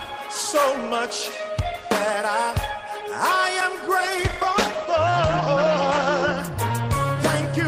so much that I, I am grateful for. Thank you,